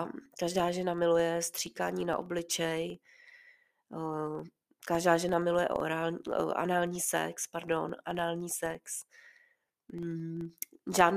každá žena miluje stříkání na obličej, eh, každá žena miluje orální, anální sex, pardon, anální sex, Mm, žádná